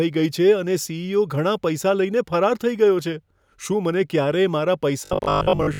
થઈ ગઈ છે અને સી.ઇ.ઓ. ઘણા પૈસા લઈને ફરાર થઈ ગયો છે? શું મને ક્યારેય મારા પૈસા પાછા મળશે?